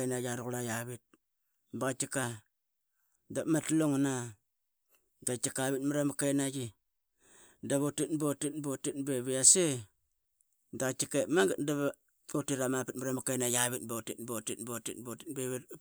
kenaiqi rauqurla iavit ba qatkiqa ba qatkiqa dap ma tlu ngan a da qatkiqa vit mara ma kenaiqi utit butit bu tit bi viase utira ma pit mara ma kenaiqi avit butit butit bu tit bi